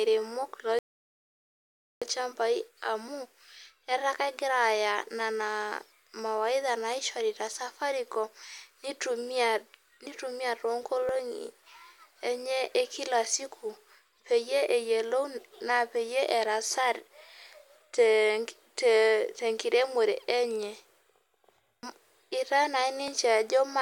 lairemok lolchambai amu etaa kegira aya nona mawaidha naishorita Safaricom nitumia tonkolongi enye ekilasiku peyie eyiolou erasaa tenkiremore enye, itaa na ninche ajo